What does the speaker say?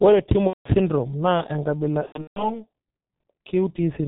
Ore Timothy syndrome naa enkabila Long QT